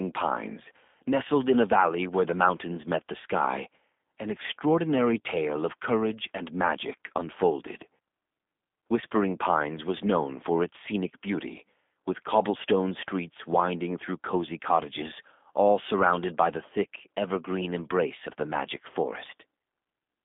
Pines, nestled in a valley where the mountains met the sky, an extraordinary tale of courage and magic unfolded. Whispering Pines was known for its scenic beauty, with cobblestone streets winding through cozy cottages, all surrounded by the thick, evergreen embrace of the magic forest.